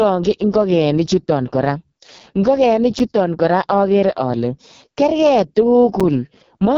ingokenik chuton kora, ingokenik chuton kora agere ale kergei tugul